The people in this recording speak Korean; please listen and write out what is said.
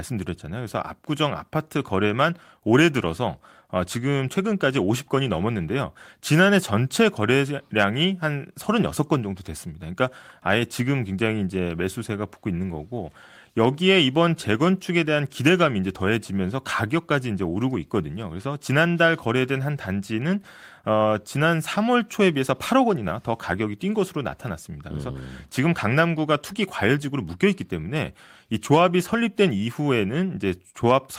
말씀드렸잖아요. 그래서 압구정 아파트 거래만 올해 들어서 어, 지금 최근까지 50건이 넘었는데요. 지난해 전체 거래량이 한 36건 정도 됐습니다. 그러니까 아예 지금 굉장히 이제 매수세가 붙고 있는 거고 여기에 이번 재건축에 대한 기대감이 이제 더해지면서 가격까지 이제 오르고 있거든요. 그래서 지난달 거래된 한 단지는 어, 지난 3월 초에 비해서 8억 원이나 더 가격이 뛴 것으로 나타났습니다. 그래서 음. 지금 강남구가 투기 과열지구로 묶여 있기 때문에 이 조합이 설립된 이후에는 이제 조합